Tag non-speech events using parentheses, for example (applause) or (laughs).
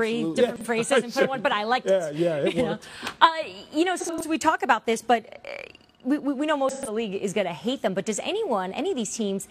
three Absolutely. different yeah, phrases and put one, but I liked (laughs) yeah, it. Yeah, yeah, it (laughs) worked. you know, uh, you know so so we talk about this, but. Uh, we, we, know most of the league is going to hate them, but does anyone, any of these teams,